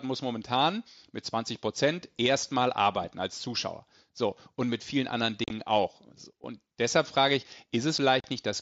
muss momentan mit 20 Prozent erstmal arbeiten als Zuschauer. So, und mit vielen anderen Dingen auch. Und deshalb frage ich, ist es vielleicht nicht das